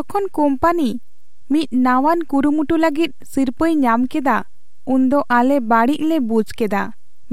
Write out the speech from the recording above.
ᱡᱚᱠᱷᱚᱱ ᱠᱚᱢᱯᱟᱱᱤ ᱢᱤᱫ ᱱᱟᱶᱟᱱ ᱠᱩᱨᱩᱢᱩᱴᱩ ᱞᱟᱹᱜᱤᱫ ᱥᱤᱨᱯᱟᱹᱭ ᱧᱟᱢ ᱠᱮᱫᱟ ᱩᱱᱫᱚ ᱟᱞᱮ ᱵᱟᱹᱲᱤᱡ ᱞᱮ ᱵᱩᱡ ᱠᱮᱫᱟ